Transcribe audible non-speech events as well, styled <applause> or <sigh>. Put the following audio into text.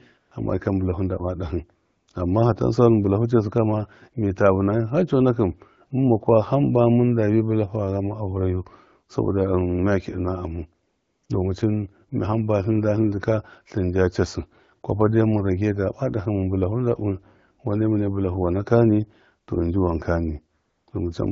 hamba zai jika mɨn bilafu ndaba dahɨ ama hatansahu mɨn balafu casi kama mita vɨnahai har cɔnakṫn mɨnma kwa hamba mɨndabi bɨlafa ghama aure yu sabɔda <hesitation> makyaki ma ama dɔmaci hamba tlɨnde jika tlinde cassɨ kwapa dai mɨn rase gaba da mɨn bɨlafu ndabɨ wane mine bɨlafu wanakani tɔ nji wanka ni dɔmacin